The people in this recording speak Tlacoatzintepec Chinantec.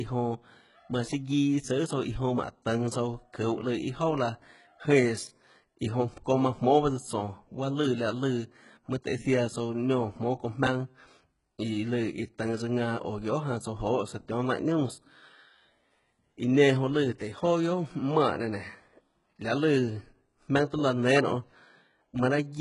iå lùã iã tønå tsøã ðanã oå guiohà janã tsouã joês tsøã tionhâ naínhã niunàs iã nenã jonã lùã tùhå joà guiohà manè nenã nénå lahê lùã jmaønâ tuâ laã nénâ nonê manã raâ